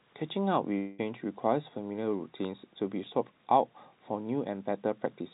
catching up with change requires familiar routines to be swapped out for new and better practices